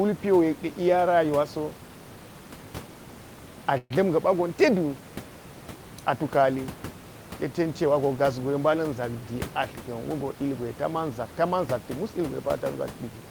wulpinto yekoleiya rayuwaso a dlam gapa gon teduk a tukali yeten cewago gasgwe balan ʒak di allgan wugo ilgwe taman taman ʒakti mus ilgwe